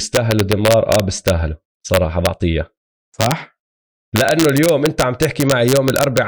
بيستاهله دمار اه بيستاهله صراحه بعطيه صح لانه اليوم انت عم تحكي معي يوم الاربعاء